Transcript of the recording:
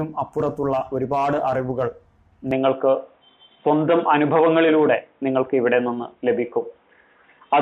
അപ്പുറത്തുള്ള ഒരുപാട് അറിവുകൾ നിങ്ങൾക്ക് സ്വന്തം അനുഭവങ്ങളിലൂടെ നിങ്ങൾക്ക് ഇവിടെ നിന്ന് ലഭിക്കും